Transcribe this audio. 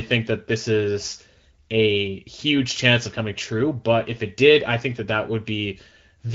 think that this is a huge chance of coming true. But if it did, I think that that would be